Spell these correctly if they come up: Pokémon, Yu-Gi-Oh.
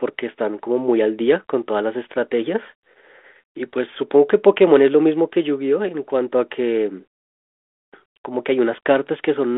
porque están como muy al día con todas las estrategias. Y pues supongo que Pokémon es lo mismo que Yu-Gi-Oh! en cuanto a que como que hay unas cartas que son